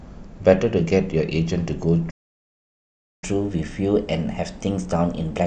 better to get your agent to go through with you and have things down in black